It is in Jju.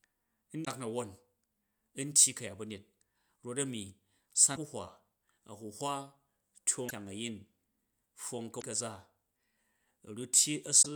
ndyi a̱tsatsak na̱won, n tyi ka̱yat ba̱nyet rof a̱mi san a̱huhwa, a̱huhwa tyong kyang a̱yin, pfwong ka̱za, uru tyi a̱ssu